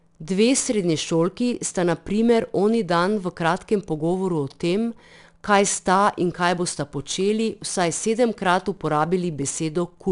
Dve srednješolki sta na primer oni dan v kratkem pogovoru o tem, kaj sta in kaj bosta počeli, vsaj sedemkrat uporabili besedo